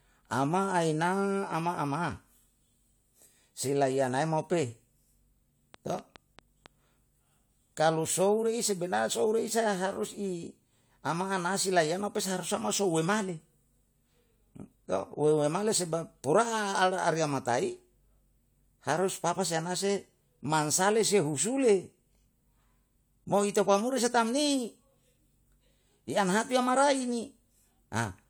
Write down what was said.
ama aena ama ama, si laiyanai mau pe kalu foulei sebenarnya sou leisa harus i ama ana si laiyana pe seharusnya sou waemale, we waemale sebab pora'a ale ariya mata'i harus papa sianase mansale se husule, mau ito pamuri se tamli yanhati ya maraini